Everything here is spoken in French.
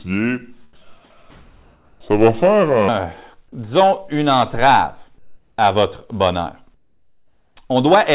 étiez, ça va faire, disons, une entrave à votre bonheur. On doit